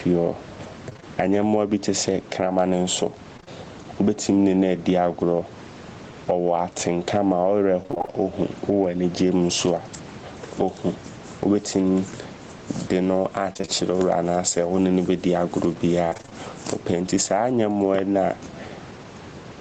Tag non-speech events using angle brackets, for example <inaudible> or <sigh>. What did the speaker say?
fie hɔ. Ayɛmmoa bi tesɛ kraman nso wobɛtim ne no adi agorɔ. Ɔwɔ atenka ma wo werɛ ho ɔhu. Wowɔ anigye mu nso <noise> a ɔhu. <noise> Wobɛtim de no a akyekyere wo werɛ anaa sɛ wone no bɛdi agorɔ biaa wopɛ. Nti saa ayɛmmoa na